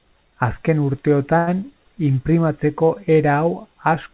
Azken urteotan inprimatzeko era hau asko